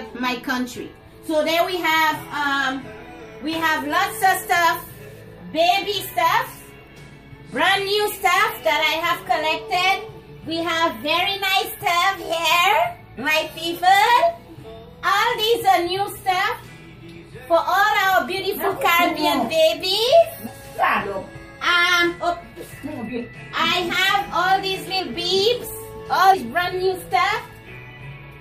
my country so there we have um, we have lots of stuff baby stuff brand new stuff that I have collected we have very nice stuff here my people all these are new stuff for all our beautiful Caribbean babies I have all these little beeps, all these brand new stuff.